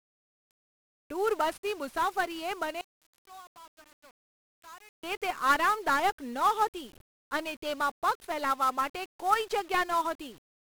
Tour બસની મુસાફરીએ મને ગુસ્સો અપાવ્યો હતો, કારણ કે તે આરામદાયક નહોતી અને તેમાં પગ ફેલાવવા માટે કોઈ જગ્યા નહોતી.